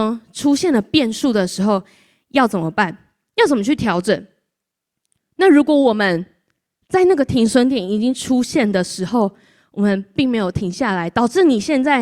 中出现了变数的时候，要怎么办？要怎么去调整？那如果我们在那个停损点已经出现的时候，我们并没有停下来，导致你现在